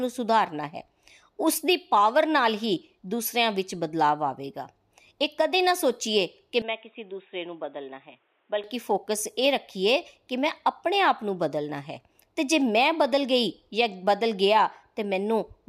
ਨੂੰ ਸੁਧਾਰਨਾ ਹੈ ਉਸ ਦੀ ਪਾਵਰ ਨਾਲ ਹੀ ਦੂਸਰਿਆਂ ਵਿੱਚ ਬਦਲਾਅ ਆਵੇਗਾ ਇਹ ਕਦੇ ਨਾ ਸੋਚੀਏ ਕਿ ਮੈਂ ਕਿਸੇ ਦੂਸਰੇ ਨੂੰ ਬਦਲਣਾ ਹੈ ਬਲਕਿ ਫੋਕਸ ਇਹ ਰੱਖੀਏ ਕਿ ਮੈਂ ਆਪਣੇ ਆਪ ਨੂੰ ਬਦਲਣਾ ਹੈ ਤੇ ਜੇ ਮੈਂ ਬਦਲ ਗਈ ਜਾਂ ਬਦਲ ਗਿਆ ਤੇ ਮੈਨੂੰ